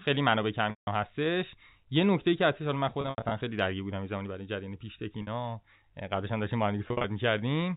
خیلی منابع کم اینا هستش یه نکته ای که هستش حالا من خودم مثلا خیلی درگیر بودم این زمانی برای جریان پیش تکینا قبلش هم داشتیم با هم صحبت می‌کردیم